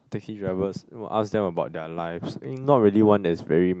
taxi drivers will ask them about their lives think not really one that's very